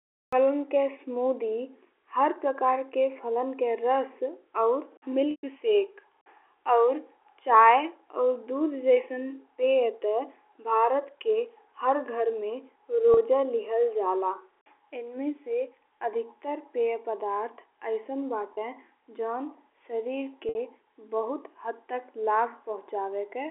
फलन के स्मूदी। हर प्रकार के फलन के रस अउर मिल्क शेक अउर चाय अउर दूध जइसन पे ते भारत के हर घर में रोजे लिहल जाला। इनमें से अधिकतर पे पदार्थ अइसन बाटे जौन सरीर के बहुत हद तक लाभ पहुंचावे के